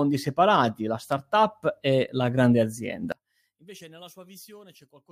mondi separati, la startup e la grande azienda. Invece nella sua visione c'è qualcosa